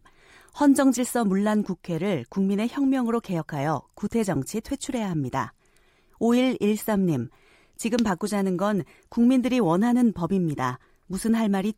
헌정질서 문란 국회를 국민의 혁명으로 개혁하여 구태정치 퇴출해야 합니다. 5113님. 지금 바꾸자는 건 국민들이 원하는 법입니다. 무슨 할 말이